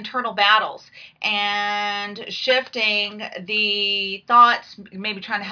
internal battles and shifting the thoughts, maybe trying to